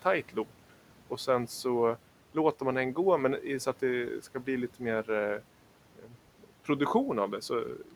tight loop och sen så låter man den gå men så att det ska bli lite mer eh, Eh, produktion av det så